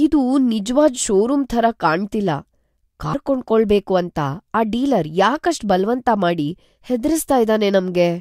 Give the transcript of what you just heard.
ಇದು ನಿಜ್ವಾದ್ ಷೋರೂಮ್ ಥರ ಕಾಣ್ತಿಲ್ಲ. ಕಾರ್ ಕೊಂಡ್ಕೊಳ್ಳೇಬೇಕು ಅಂತ ‌ಆ ಡೀಲರ್‌ ಯಾಕ್‌ ಅಷ್ಟ್‌ ಬಲ್ವಂತ ಮಾಡಿ ಹೆದ್ರಿಸ್ತಾ ಇದಾನೆ ನಮ್ಗೆ?!